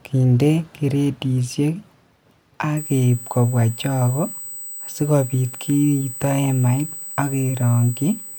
kinde gradisiek ak keib kobwaa chogok sikobit kiito emait ak keronji